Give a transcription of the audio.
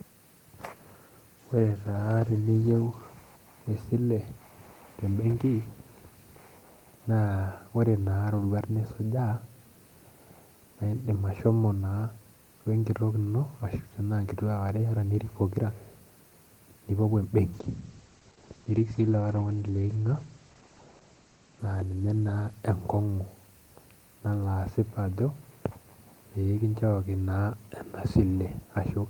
Ore taa teniyieu esile tembenki na ore roruat nisuja na indim ashomo wenkitok ino tana nkituak are iata nirik pokira nipuopuo embenki nirik na likae tingani leikinga na ninye taaa enkongu nalo asip ajo kichooki na esile ashu